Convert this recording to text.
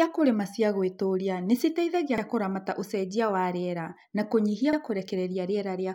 kũrĩma cia gwĩtũria nĩciteithagia kũramata ũcenjia wa rĩera na kũnyihia kũrekereria rĩera rĩa